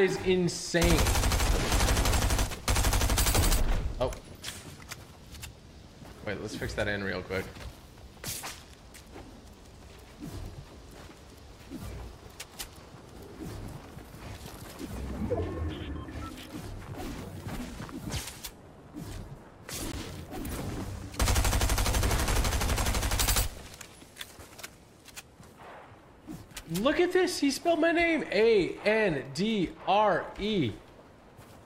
is insane. Oh. Wait, let's fix that in real quick. Look at this. He spelled my name A-N-D-R-E.